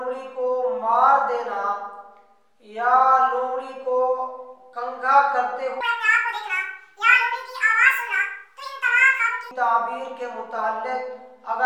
लोमड़ी को मार देना या लोमड़ी को कंघा करते हुए अपने आप को देखना या लोमड़ी की आवाज़ सुनना तो इन तमाम ख्वाबों की ताबीर के मुतालिक अगर